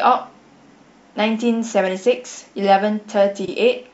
Aug nineteen seventy six eleven thirty eight